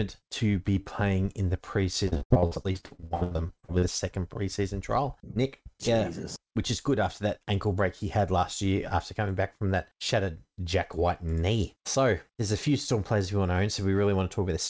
to be playing in the preseason trials, at least one of them, probably the second preseason trial. Nick, Jesus. Yeah, which is good after that ankle break he had last year after coming back from that shattered Jack White knee. So there's a few Storm players we want to own, so we really want to talk about the